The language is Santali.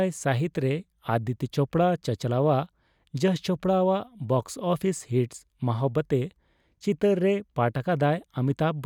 ᱥᱟᱹᱦᱤᱛ ᱨᱮ ᱟᱹᱫᱤᱛᱛᱚ ᱪᱚᱯᱲᱟ ᱪᱟᱪᱞᱟᱣᱟᱜ ᱡᱚᱥ ᱪᱚᱯᱲᱟ ᱟᱜ ᱵᱚᱠᱥᱼᱚᱯᱷᱤᱥ ᱦᱤᱴ 'ᱢᱚᱦᱟᱵᱽᱵᱟᱛᱮ' ᱪᱤᱛᱟᱹᱨ ᱨᱮ ᱯᱟᱴᱷ ᱟᱠᱟᱫᱟᱭ ᱚᱢᱤᱛᱟᱵᱷ